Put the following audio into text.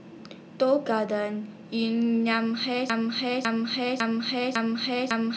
Tong Garden Yun Nam Hair